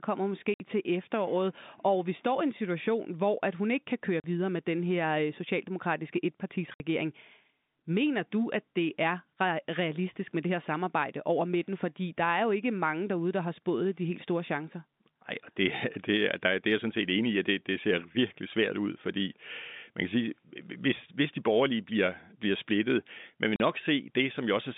kommer måske til efteråret, og vi står i en situation, hvor at hun ikke kan køre videre med den her øh, socialdemokratiske etpartisregering. Mener du, at det er realistisk med det her samarbejde over midten? Fordi der er jo ikke mange derude, der har spået de helt store chancer. Nej, og det, det, der, det er jeg sådan set enig i, at det, det ser virkelig svært ud, fordi man kan sige, hvis, hvis de borgerlige bliver, bliver splittet, man vil nok se det, som jeg også har